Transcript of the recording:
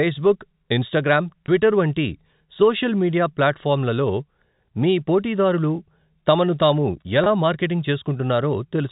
Facebook, Instagram, Twitter వంటి social media ప్లాట్ఫాంలలో మీ పోటీదారులు తమను తాము ఎలా మార్కెటింగ్ చేసుకుంటున్నారో